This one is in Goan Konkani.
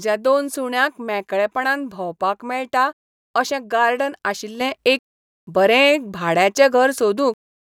दोन सुण्यांक मेकळेपणान भोंवपाक मेळटा अशें गार्डन आशिल्लें एक बरें भाड्याचें घर सोदूंक